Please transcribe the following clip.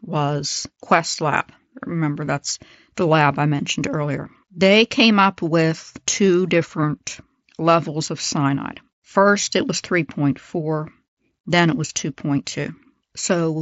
was Lab. Remember, that's the lab I mentioned earlier. They came up with two different levels of cyanide. First, it was 3.4, then it was 2.2. So,